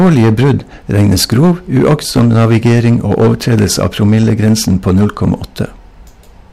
alvorlige brudd regnes grov, uaktsom navigering og overtredelse av promillegrensen på 0,8.